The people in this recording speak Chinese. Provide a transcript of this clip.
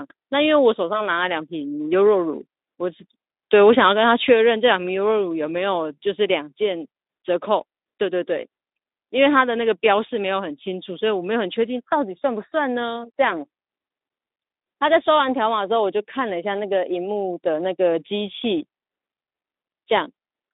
那因为我手上拿了两瓶优酪乳，我只对我想要跟他确认这两瓶优酪乳有没有就是两件折扣。对对对，因为他的那个标示没有很清楚，所以我没有很确定到底算不算呢？这样他在收完条码之后，我就看了一下那个荧幕的那个机器，这样